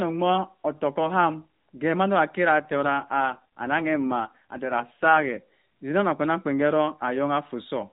nwo otogho aham oh geh mancho akerateh aneng emah aseghe adero onung kpenang kpen hiren ayoho effor soh